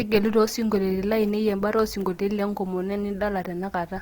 tegelu too sinkoliotin lainei ,embata osinkoliotin le nkomono nidala tenakata